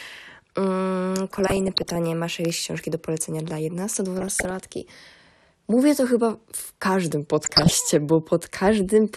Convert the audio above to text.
Mm, kolejne pytanie. Masz jakieś książki do polecenia dla 11-12-latki? Mówię to chyba w każdym podcaście, bo pod każdym